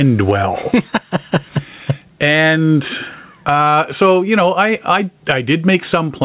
end well. and uh, so, you know, I, I, I did make some